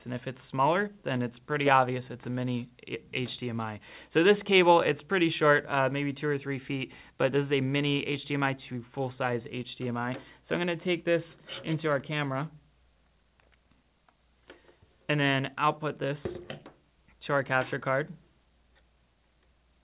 And if it's smaller, then it's pretty obvious it's a mini HDMI. So this cable, it's pretty short, uh, maybe two or three feet, but this is a mini HDMI to full size HDMI. So I'm gonna take this into our camera and then output this to our capture card.